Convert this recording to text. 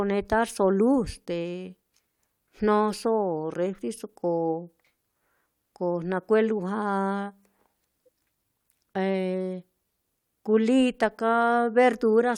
conectarso luz te jnoso refriso ko ko na kue'e lujua kulii taka verduraso